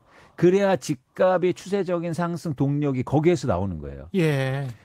그래야 집값이 추세적인 상승 동력이 거기에서 나오는 거예요. 예.